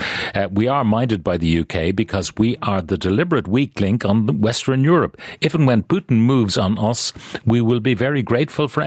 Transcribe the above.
Uh, we are minded by the UK because we are the deliberate weak link on Western Europe. If and when Putin moves on us, we will be very grateful for